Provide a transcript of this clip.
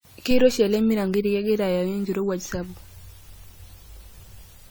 Keiroshi ele mirakenti kegira ayau enkirowuaj sapuk.